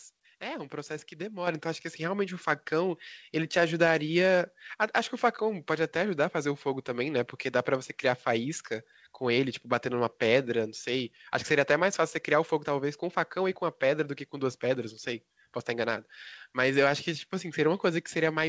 é um processo que demora, então acho que assim, realmente o facão, ele te ajudaria, a- acho que o facão pode até ajudar a fazer o fogo também, né, porque dá pra você criar faísca com ele, tipo, batendo numa pedra, não sei, acho que seria até mais fácil você criar o fogo talvez com o facão e com a pedra do que com duas pedras, não sei, posso estar enganado, mas eu acho que, tipo assim, seria uma coisa que seria mais